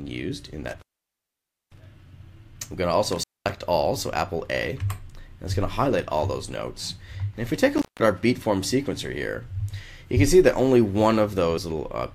used in I'm going to also all, so Apple A. And it's going to highlight all those notes. And if we take at our beatform sequencer here, you can see that only one of those little uh,